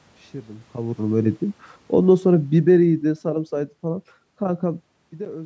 pişiririm, kavururum öyle diyeyim. Ondan sonra biberiydi, sarımsağıydı falan. Kanka bir de